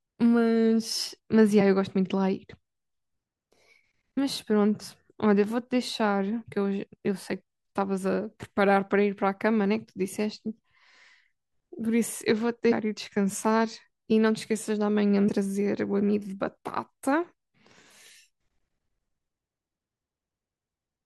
Mas, mas, yeah, eu gosto muito de lá ir. Mas pronto, olha, vou-te deixar, que eu, eu sei que estavas a preparar para ir para a cama, né, que tu disseste. Por isso, eu vou-te deixar ir descansar e não te esqueças de amanhã me trazer o amido de batata.